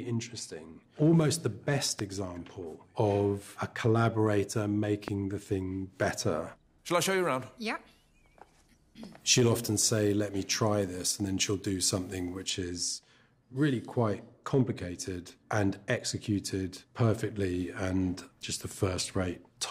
interesting. Almost the best example of a collaborator making the thing better. Shall I show you around? Yeah she'll often say, Let me try this. And then she'll do something which is really quite complicated and executed perfectly and just a first rate